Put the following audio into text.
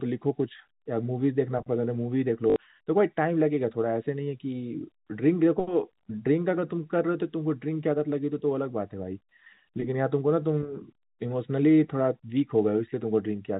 तो लिखो कुछ या मूवीज देखना पसंद है मूवी देख लो तो भाई टाइम लगेगा थोड़ा ऐसे नहीं है कि ड्रिंक देखो ड्रिंक अगर तुम कर रहे हो तो तुमको ड्रिंक की आदत लगी तो तो अलग बात है भाई लेकिन यहाँ तुमको ना तुम इमोशनली थोड़ा वीक हो गए हो इसलिए तुमको ड्रिंक की